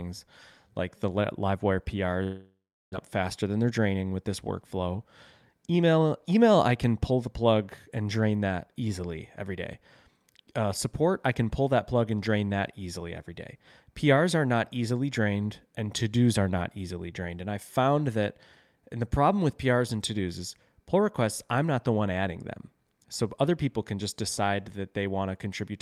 things like the Livewire PRs up faster than they're draining with this workflow. Email, email, I can pull the plug and drain that easily every day. Uh, support, I can pull that plug and drain that easily every day. PRs are not easily drained, and to dos are not easily drained. And I found that, and the problem with PRs and to dos is pull requests, I'm not the one adding them so other people can just decide that they want to contribute